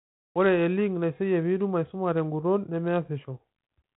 Ore elink naiseyieki piitum aisuma te nguton, nemeasisho.